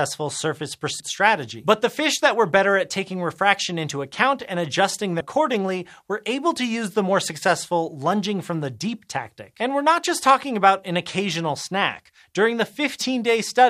successful surface pursuit strategy. But the fish that were better at taking refraction into account and adjusting their accordingly accordingly, we're able to use the more successful lunging from the deep tactic. And we're not just talking about an occasional snack. During the 15-day study,